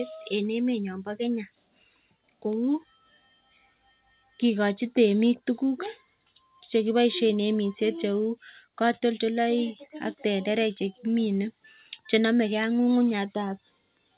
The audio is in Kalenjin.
en emenyon bo Kenya kou kigochi temik tuguk chekiboiisien en minset cheu katoltoleiwek ak tenderek che kimine. Chenome e ak ng'ung'unyat ab